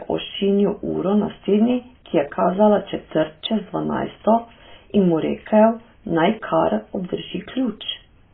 ošinil uro na steni, ki je kazala četrt čez dvanajsto, in mu rekel, naj kar obdrži ključ.